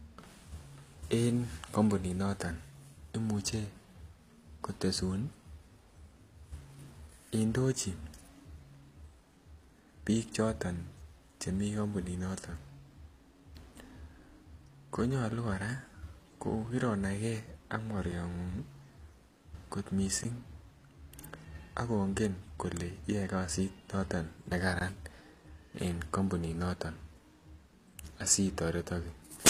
en kompunit noton imuche kotesun indochi bik choton chemii kompunit noton. Konyolu Koraa ko kironaigee ak mokoriongung kit missing akinge kole iyoe kasit noton nekaran en kompunit noton asitoretoke.